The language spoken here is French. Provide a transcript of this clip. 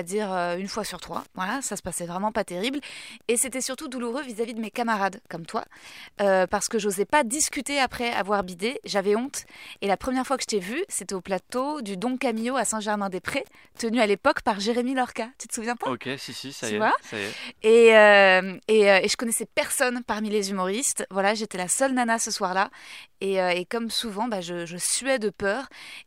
dire euh, une fois sur trois. Voilà, ça se passait vraiment pas terrible. Et c'était surtout douloureux vis-à-vis de mes camarades comme toi, parce que j'osais pas discuter après avoir bidé, j'avais honte. Et la première fois que je t'ai vu, c'était au plateau du Don Camillo à Saint-Germain-des-Prés, tenu à l'époque par Jérémy Lorca. Tu te souviens pas Ok, si, si, ça, y, est, ça y est. Et, et, je connaissais personne parmi les humoristes. Voilà, j'étais la seule nana ce soir-là. Et, et comme souvent, bah, je, je suis suais de peur.